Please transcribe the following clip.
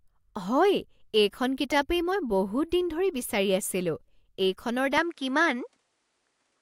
হয়! এইখন কিতাপেই মই বহুত দিন ধৰি বিচাৰি আছিলোঁ। এইখনৰ দাম কিমান?